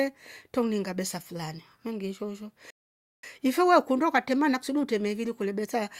tomninga besa flana unge shosho. Ifo woo kuondoa ukartema naksum urteme vilio kule besa